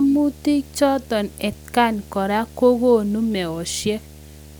Tiemutik chotok atkan koraa kokonuu meosiek